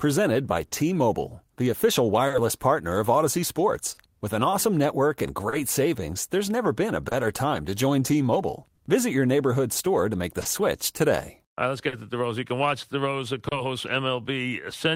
Presented by T Mobile, the official wireless partner of Audacy Sports. With an awesome network and great savings, there's never been a better time to join T Mobile. Visit your neighborhood store to make the switch today. All right, let's get to DeRosa. You can watch DeRosa, co host MLB Central.